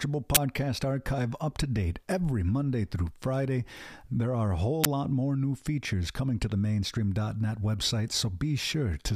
searchable podcast archive up to date every Monday through Friday. There are a whole lot more new features coming to the mainstream.net website, so be sure to